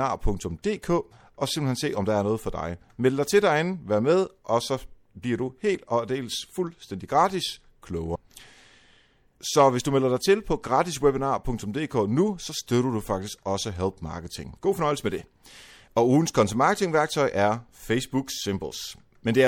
gratiswebinar.dk og simpelthen se, om der er noget for dig. Meld dig til derinde, vær med, og så bliver du helt og dels fuldstændig gratis klogere. Så hvis du melder dig til på gratiswebinar.dk nu, så støtter du faktisk også Help Marketing. God fornøjelse med det. Og ugens content marketing værktøj er Facebook Symbols. Men det er